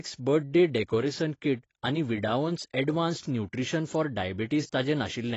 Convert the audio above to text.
Birthday decoration kit आनी विडावन्स advanced nutrition for diabetes ताजें नाशिल्ले.